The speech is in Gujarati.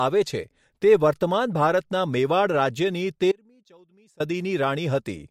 આવે છે, તે વર્તમાન ભારતના મેવાડ રાજ્યની સદીની રાણી હતી.